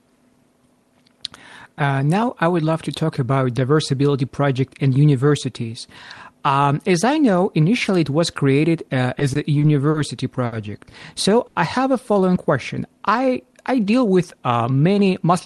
uh, now i would love to talk about diversability project and universities um, as I know, initially it was created uh, as a university project. So I have a following question. I I deal with uh, many mostly